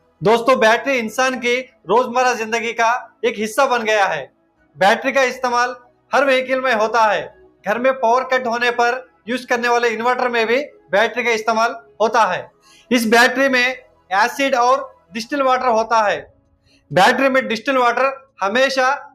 दोस्तों बैटरी इंसान की रोजमर्रा जिंदगी का एक हिस्सा बन गया है बैटरी का इस्तेमाल हर व्हीकल में होता है घर में पावर कट होने पर यूज करने वाले इन्वर्टर में भी बैटरी का इस्तेमाल होता है इस बैटरी में एसिड और डिस्टिल वाटर होता है बैटरी में डिस्टिल वाटर हमेशा